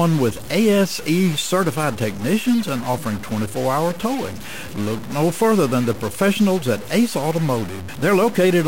one with ASE certified technicians and offering 24 hour towing? Look no further than the professionals at Ace Automotive. They're located